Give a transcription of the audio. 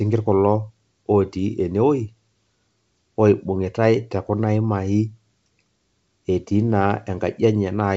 isinkirr kulo otii enewoi, oibung'itai tekuna imai, etii naa enkaji enye nai